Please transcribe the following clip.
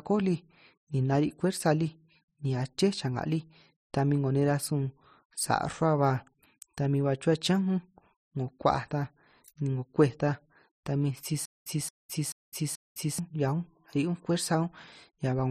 takó li ni nari' fuersa lí ni aché cha'nga lí, ta min 'ngo nej rasun sa' rruhua ba ta min ba chuhua chiñánj únj, 'ngo ku'huaj ta 'ngo kwej ta min si únj, cha únj kiri' únj kiri' únj fuersa, hia ba